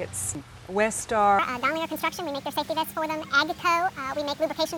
blankets. Westar, uh, Dondlinger Construction, we make their safety vests for them. AgCo, uh, we make lubrication